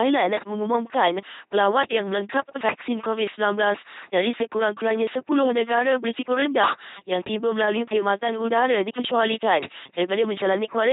Thailand mengumumkan pelawat yang lengkap vaksin COVID-19 dari sekurang-kurangnya 10 negara berisiko rendah yang tiba melalui perkhidmatan udara dikecualikan daripada menjalani